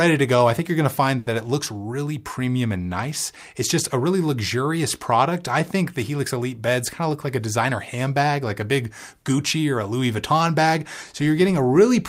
ready to go. I think you're gonna find that it looks really premium and nice. It's just a really luxurious product. I think the Helix Elite beds kind of look like a designer handbag, like a big Gucci or a Louis Vuitton bag. So you're getting a really